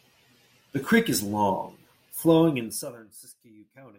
The creek is long, flowing in southern Siskiyou County